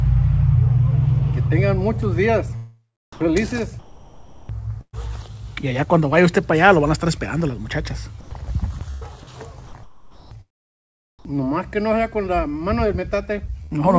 Que tengan muchos días felices. Y allá cuando vaya usted para allá lo van a estar esperando las muchachas. No más que no sea con la mano del metate. No, no,